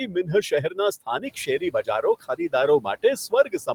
Minh શહેરના સ્થાનિક શેરી બજારો ખરીદદારો માટે સ્વર્ગ સમાન